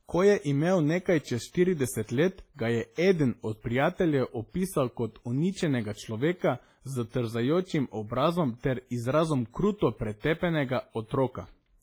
Ko je imel nekaj čez štirideset let, ga je eden od prijateljev opisal kot uničenega človeka s trzajočim obrazom ter izrazom kruto pretepenega otroka.